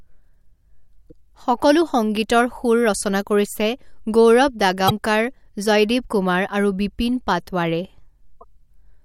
সকলো সংগীতৰ সুৰ ৰচনা কৰিছে গৌৰৱ দাগাওংকাৰ, জয়দেৱ কুমাৰ আৰু বিপিন পাটৱাৰে।